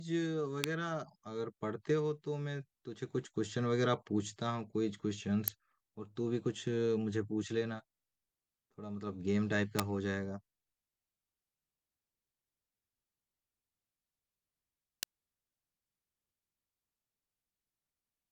वगैरह अगर पढ़ते हो तो मैं तुझे कुछ क्वेश्चन वगैरह पूछता हूँ क्विज क्वेश्चंस और तू भी कुछ मुझे पूछ लेना थोड़ा मतलब गेम टाइप का हो जाएगा